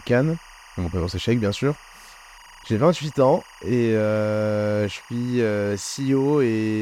Khan, mon prénom c'est Sheikh bien sûr. J'ai 28 ans et euh, je suis CEO et